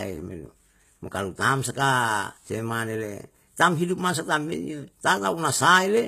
me, mo kalu tam sa ka se emmane le tam hidup mansa tam nei yo tau na sae le?